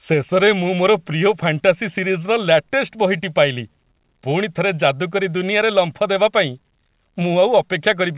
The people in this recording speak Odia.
ଶେଷରେ ମୁଁ ମୋର ପ୍ରିୟ ଫାଣ୍ଟାସି ସିରିଜ୍‌ର ଲ୍ୟାଟେଷ୍ଟ ବହିଟି ପାଇଲି। ପୁଣିଥରେ ଯାଦୁକରୀ ଦୁନିଆରେ ଲମ୍ପ ଦେବା ପାଇଁ ମୁଁ ଆଉ ଅପେକ୍ଷା